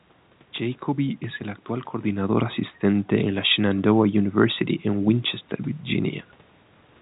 Jacoby es el actual coordinador asistente en la Shenandoah University en Winchester, Virginia.